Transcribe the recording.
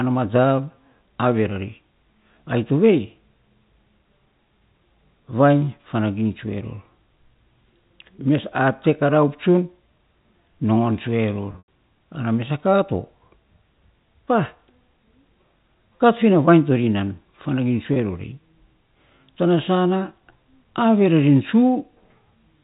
ana madav ave rari, ai tovei vainy fanag iny tsue ror, mes ar te karouf tsun nogon tsue ror ana mes sa ka to pa kat. fi na vainy to fanaginy tsue ror ai, tana sana ave rarin tsu